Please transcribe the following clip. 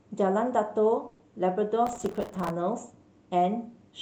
Jalan Datoh Labrador Secret Tunnels and